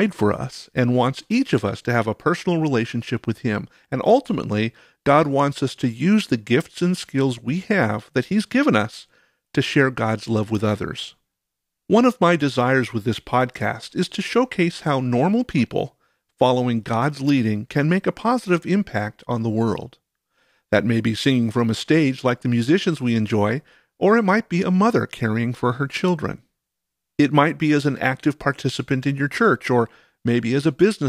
for us and wants each of us to have a personal relationship with Him. And ultimately, God wants us to use the gifts and skills we have that He's given us to share God's love with others. One of my desires with this podcast is to showcase how normal people following God's leading can make a positive impact on the world. That may be singing from a stage like the musicians we enjoy, or it might be a mother caring for her children. It might be as an active participant in your church, or maybe as a business